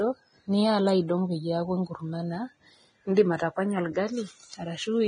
niya alo iadong metaa enkurma, indim atabanya orgali